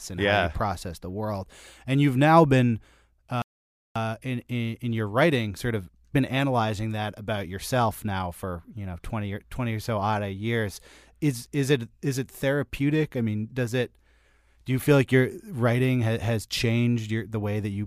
and yeah. how you process the world. And you've now been uh, in, in in your writing, sort of been analyzing that about yourself now for you know 20 or 20 or so odd years is is it is it therapeutic i mean does it do you feel like your writing ha- has changed your, the way that you